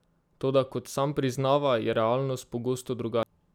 Toda kot sam priznava, je realnost pogosto drugačna.